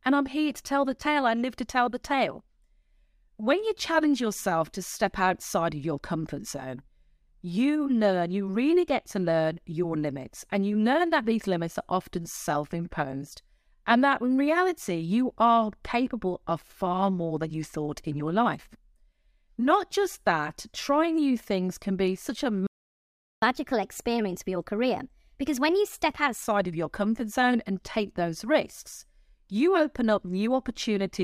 and I'm here to tell the tale. I live to tell the tale. When you challenge yourself to step outside of your comfort zone, you learn, you really get to learn your limits. And you learn that these limits are often self imposed. And that in reality, you are capable of far more than you thought in your life. Not just that, trying new things can be such a magical experience for your career. Because when you step outside of your comfort zone and take those risks, you open up new opportunities